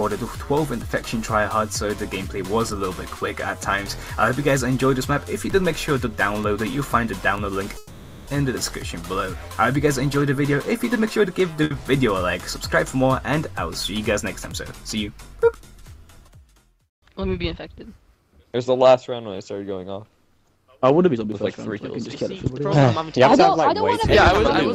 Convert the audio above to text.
recorded with 12 infection tryhards, so the gameplay was a little bit quick at times. I hope you guys enjoyed this map. If you did, make sure to download it. You'll find the download link in the description below. I hope you guys enjoyed enjoyed the video. If you did, make sure to give the video a like, subscribe for more, and I will see you guys next time. So, see you. Boop. Let me be infected. It was the last round when I started going off. I want to be zombie with like three kills. Just kill everybody. yeah, I don't, I do want to Yeah, I was, I was